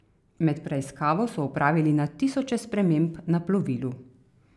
Med preiskavo so opravili na tisoče sprememb na plovilu.